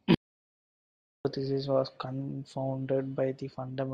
hypothesis was confounded by the fundamental